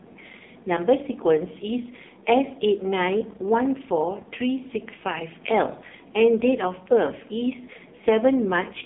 Number Sequence is S eight nine one four three six five L and date of birth is seven March